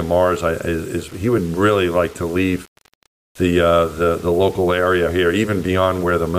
to Mars I, is, he would really like to leave the uh, the the local area here, even beyond where the